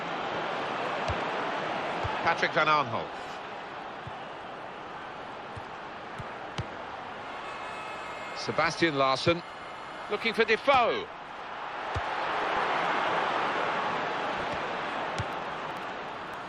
Patrick Van Aanholt, Sebastian Larsson looking for Defoe.